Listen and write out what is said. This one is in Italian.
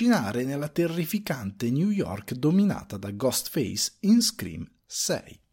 trascinare nella terrificante New York dominata da Ghostface in Scream 6.